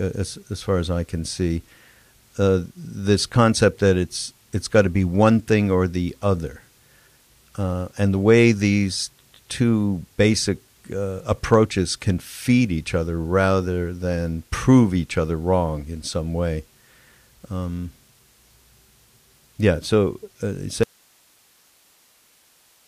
uh, as as far as I can see, uh, this concept that it's it's got to be one thing or the other uh, and the way these two basic uh, approaches can feed each other rather than prove each other wrong in some way. Um, yeah, so uh, say